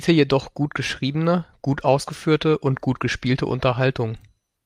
jedoch gut geschriebene, gut ausgeführte und gut gespielte Unterhaltung.